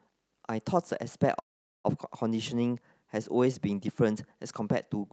I thought the aspect of conditioning has always been different as compared to